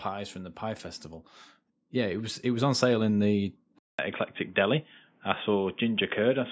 pies from the Pie Festival. Yeah, it was it was on sale in the uh, Eclectic Deli. I saw ginger curd. I